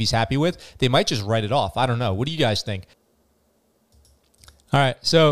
happy with, they might just write it off. I don't know. What do you guys think? All right. So,